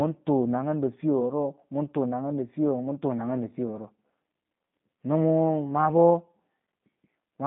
mon tuu nanghendo fiye wuro, mwan tuu nanghendo fiye wuro, mwan tuu nanghendo fiye wuro. No mo mabo